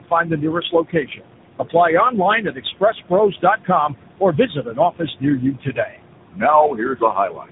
find the nearest location. Apply online at expresspros.com or visit an office near you today. Now, here's a highlight